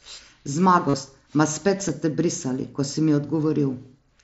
Zmagos, ma spet so te brisali, ko si mi odgovoril.